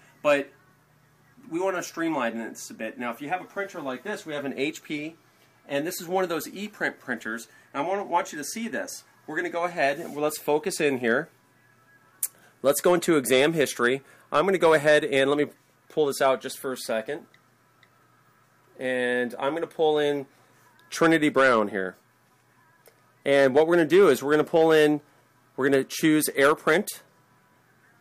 but we want to streamline this a bit. Now, if you have a printer like this, we have an HP and this is one of those e-print printers. And I want, want you to see this. We're going to go ahead and well, let's focus in here. Let's go into exam history. I'm going to go ahead and let me pull this out just for a second. And I'm going to pull in Trinity Brown here. And what we're going to do is we're going to pull in, we're going to choose AirPrint.